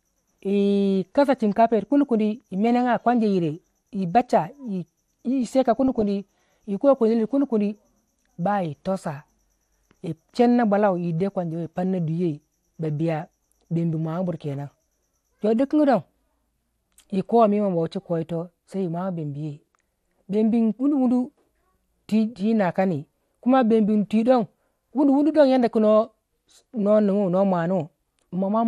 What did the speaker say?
yi kasa chinka pa yire yi bacha yi chenna bwalau yi de kwanja wo yi ban na dwiiyai ba biya bembi mwaga buri kenan jordkangi don yi ko ma bo kinko yito sai yi mwaga bembiyei bembin wunu wunu twii nakani bembin twii don wunu wunu yadda ku no mwanu pma mwamw toh